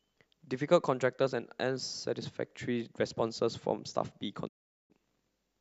difficult contractors and unsatisfactory responses from Staff B continued